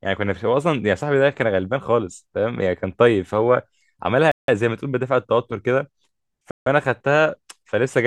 يعني كنا في هو اصلا يعني صاحبي ده كان غلبان خالص فاهم يعني كان طيب فهو عملها زي ما تقول بدافع التوتر كده فانا خدتها فلسه